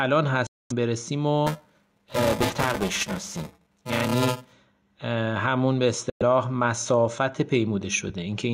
الان هستیم برسیم و بهتر بشناسیم یعنی همون به اصطلاح مسافت پیموده شده اینکه